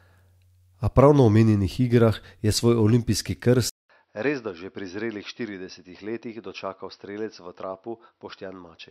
A prav na omenjenih igrah je svoj olimpijski krst, resda že pri zrelih štiridesetih letih, dočakal strelec v trapu Boštjan Maček.